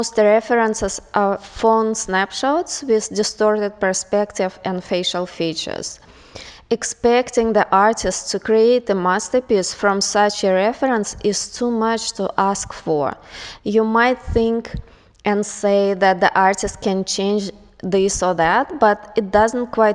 references are phone snapshots with distorted perspective and facial features. Expecting the artist to create a masterpiece from such a reference is too much to ask for. You might think and say that the artist can change this or that, but it doesn't quite